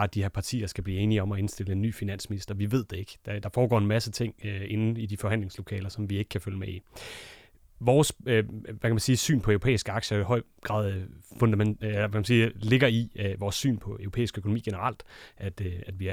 at de her partier skal blive enige om at indstille en ny finansminister? Vi ved det ikke. Der, der foregår en masse ting øh, inde i de forhandlingslokaler, som vi ikke kan følge med i vores, øh, hvad kan man sige, syn på europæiske aktier i høj grad øh, fundament, øh, hvad kan man sige, ligger i øh, vores syn på europæisk økonomi generelt, at, øh, at vi er